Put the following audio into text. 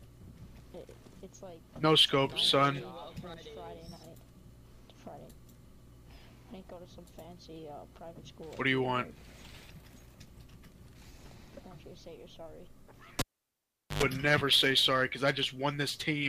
It, it's like no scope, son. Friday, night. Friday. I go to some fancy uh, private school. What do you want? I you say you're sorry. would never say sorry because I just won this team.